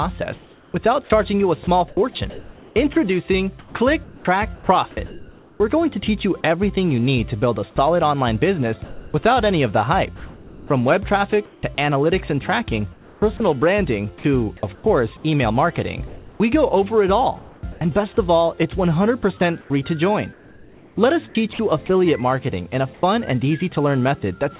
process without charging you a small fortune. Introducing Click Track Profit. We're going to teach you everything you need to build a solid online business without any of the hype. From web traffic to analytics and tracking, personal branding to, of course, email marketing, we go over it all. And best of all, it's 100% free to join. Let us teach you affiliate marketing in a fun and easy to learn method that's